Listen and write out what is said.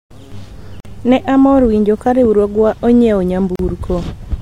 ne amor winjo ka riwruogwa onyiewo nyamburko